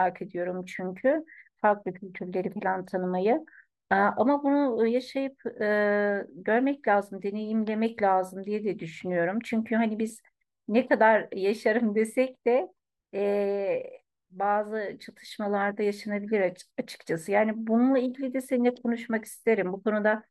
merak ediyorum çünkü farklı kültürleri falan tanımayı Ee, ama bunu yaşayıp e, görmek lazım deneyimlemek lazım diye de düşünüyorum çünkü hani biz ne kadar yaşarım desek de e, bazı çatışmalarda yaşanabilir aç- açıkçası yani bununla ilgili de seninle konuşmak isterim bu konuda